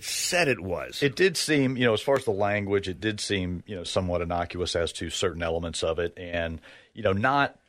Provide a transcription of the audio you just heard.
said it was. It did seem, you know, as far as the language, it did seem, you know, somewhat innocuous as to certain elements of it. And, you know, not,